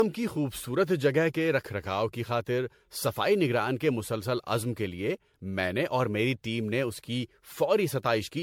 کی خوبصورت جگہ کے رکھ رکھاؤ کی خاطر صفائی نگران کے مسلسل عزم کے لیے میں نے اور میری ٹیم نے اس کی فوری ستائش کی۔